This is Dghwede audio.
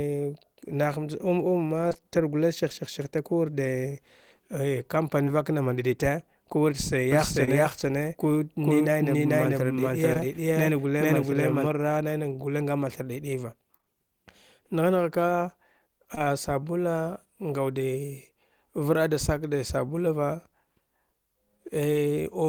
ei nah kam cha om-om ma tar gule shih-shih te kuwir de campanivak na manda dite kuwir chee yah chane ku ninai na man thra ɗiɗiye naina gule man thara marra naina sule nga man thra ɗiɗiyi va ngha nghaka a sabula nga wude var a da sak de sabulla va ei